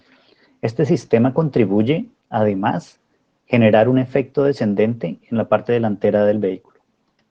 Este sistema contribuye, además, generar un efecto descendente en la parte delantera del vehículo.